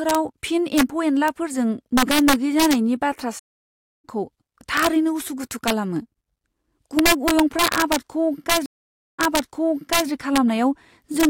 फिन एमफौ एनलाफोरजों मोगा मोगि जानायनि बाथ्रा आंखौ थारैनो उसुखुथु खालामो। गुमा गयंफ्रा आबादखौ गाज्रि खालामनायाव जों